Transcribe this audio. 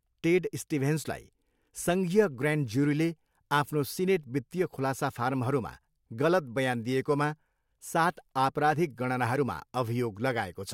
Ted स्टिभेन्सलाई सङ्घीय grand जुरीले आफ्नो सिनेट वित्तीय खुलासा फारमहरूमा गलत बयान दिएकोमा सात आपराधिक गणनाहरूमा अभियोग लगाएको